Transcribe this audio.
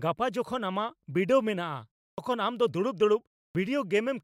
ᱜᱟᱯᱟ ᱡᱚᱠᱷᱚᱱ ᱟᱢᱟᱜ ᱵᱤᱰᱟᱹᱣ ᱢᱮᱱᱟᱜᱼᱟ ᱛᱚᱠᱷᱚᱱ ᱟᱢ ᱫᱚ ᱫᱩᱲᱩᱵ ᱫᱩᱲᱩᱵ ᱵᱷᱤᱰᱤᱭᱳ ᱜᱮᱢᱮᱢ